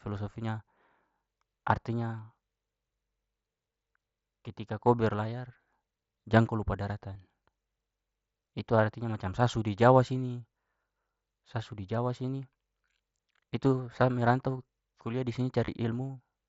filosofinya artinya ketika ko berlayar jang ko lupa daratan itu artinya macam sa su di jawa sini- sa su di jawa sini itu sa merantau kuliah di sini cari ilmu